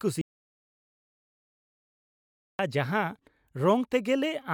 ᱠᱩᱥᱤᱭᱟᱜᱼᱟ ᱡᱟᱦᱟᱱ ᱨᱚᱝ ᱛᱮᱜᱮ ᱞᱮ